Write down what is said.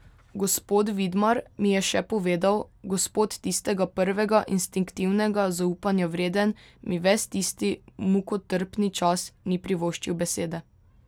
Gospod Vidmar, mi je še povedal gospod tistega prvega instinktivnega zaupanja vreden, mi ves tisti mukotrpni čas ni privoščil besede.